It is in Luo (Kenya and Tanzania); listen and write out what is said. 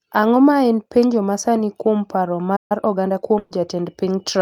Ang'o ma en penjo masani kuom paro mar oganda kuom jatend piny